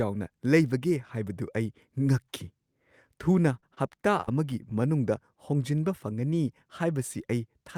ꯆꯥꯎꯅ ꯂꯩꯕꯒꯦ ꯍꯥꯏꯕꯗꯨ ꯑꯩ ꯉꯛꯈꯤ ꯫ ꯊꯨꯅ ꯍꯞꯇꯥ ꯑꯃꯒꯤ ꯃꯅꯨꯡꯗ ꯍꯣꯡꯖꯤꯟꯕ ꯐꯪꯒꯅꯤ ꯍꯥꯏꯕꯁꯤ ꯑꯩ